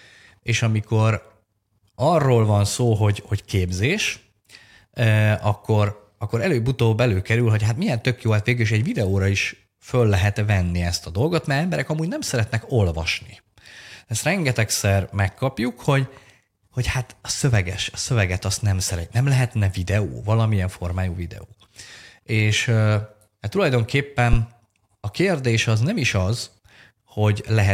És amikor arról van szó, hogy, hogy képzés, akkor, akkor előbb-utóbb előkerül, hogy hát milyen tök jó, hát végül is egy videóra is föl lehet venni ezt a dolgot, mert emberek amúgy nem szeretnek olvasni. Ezt rengetegszer megkapjuk, hogy hogy hát a szöveges, a szöveget azt nem szeret, nem lehetne videó, valamilyen formájú videó. És hát tulajdonképpen a kérdés az nem is az, hogy